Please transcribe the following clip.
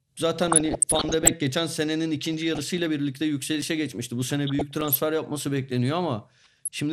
zaten hani Van de Beek geçen senenin ikinci yarısıyla birlikte yükselişe geçmişti. Bu sene büyük transfer yapması bekleniyor ama